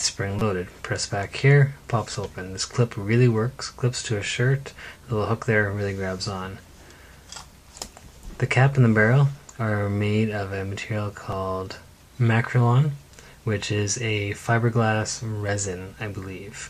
spring loaded. Press back here, pops open. This clip really works. Clips to a shirt. The little hook there really grabs on. The cap and the barrel are made of a material called Makrolon, which is a fiberglass resin, I believe.